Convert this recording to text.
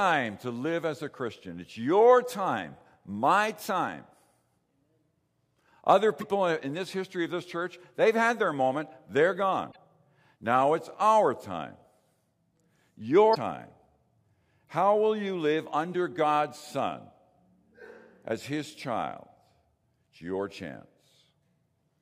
time to live as a Christian. It's your time, my time. Other people in this history of this church, they've had their moment, they're gone. Now it's our time, your time. How will you live under God's Son as His child? It's your chance.